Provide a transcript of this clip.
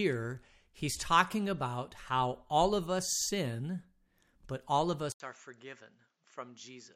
here, he's talking about how all of us sin, but all of us are forgiven from Jesus.